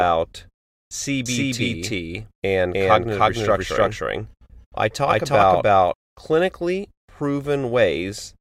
about CBT and cognitive restructuring, I talk about clinically proven ways